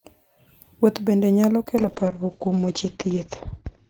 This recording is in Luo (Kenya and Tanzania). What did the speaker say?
Wuoth bende nyalo kelo parruok kuom weche thieth.